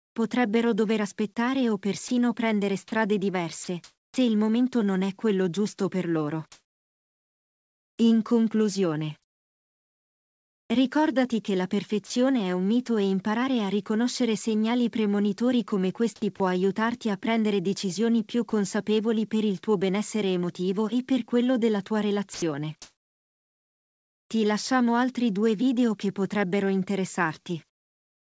potrebbero dover aspettare o persino prendere strade diverse, se il momento non è quello giusto per loro. In conclusione, Ricordati che la perfezione è un mito e imparare a riconoscere segnali premonitori come questi può aiutarti a prendere decisioni più consapevoli per il tuo benessere emotivo e per quello della tua relazione. Ti lasciamo altri due video che potrebbero interessarti.